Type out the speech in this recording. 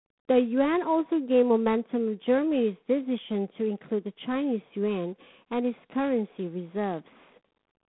the yuan also gained momentum on Germany's decision to include the Chinese yuan in its currency reserves